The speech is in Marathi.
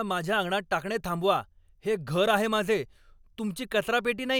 माझ्या अंगणात टाकणे थांबवा. हे घर आहे माझे, तुमची कचरापेटी नाई!